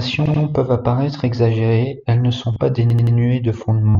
peuvent apparaître exagérées, elles ne sont pas dénuées de fondement.